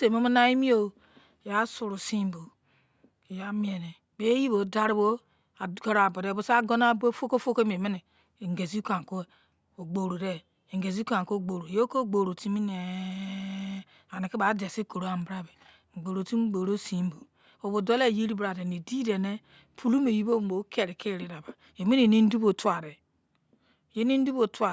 sei emomo nai emi yo yai asura sinbo yai amiene, beyibo daribo agono bodei abo dariagono bodei fuko fuko eni mei emeni ngasi kon aki okporodei, yai kon kei okporo timinei aniki bai desikoroyamie brobe gboro temi gboro sin bo, deloueyiri bra paidei nei edidenei bei yei bo kerekiri doubra emeni ene indi tuwadei yei enei indi bou tuwa